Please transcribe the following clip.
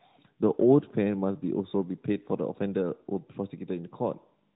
the owed fare must be also be paid for the offender or prosecuted in court